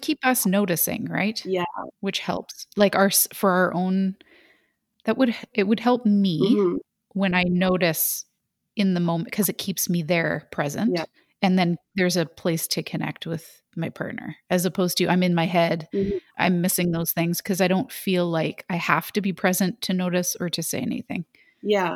keep us noticing right yeah which helps like our for our own that would it would help me mm-hmm. when i notice in the moment because it keeps me there present yeah. and then there's a place to connect with my partner as opposed to I'm in my head. Mm-hmm. I'm missing those things because I don't feel like I have to be present to notice or to say anything. Yeah.